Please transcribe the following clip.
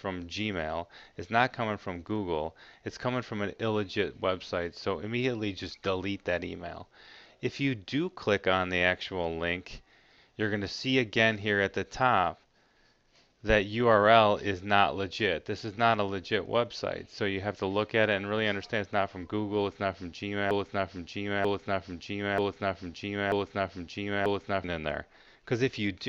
from Gmail, it's not coming from Google, it's coming from an illegit website. So immediately just delete that email. If you do click on the actual link, you're going to see again here at the top that URL is not legit. This is not a legit website. So you have to look at it and really understand it's not from Google, it's not from Gmail, in there. Because if you